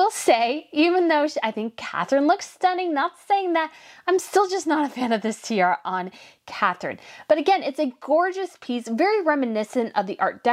will say, even though she, I think Catherine looks stunning, not saying that, I'm still just not a fan of this tiara on Catherine. But again, it's a gorgeous piece, very reminiscent of the Art